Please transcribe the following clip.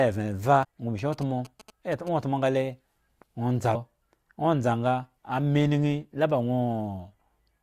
vre vha nwo bishin tmo otmo nga le nwo ndza lo nwo ndza nga ama inin la ba "nwoo